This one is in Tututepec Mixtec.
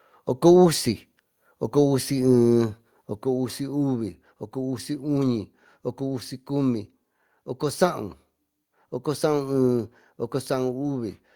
ocousi, ocousie, ocousiuvi, ocousiuñi, ocousicumi, ocosahu, ocosahue, ocozahuuvi,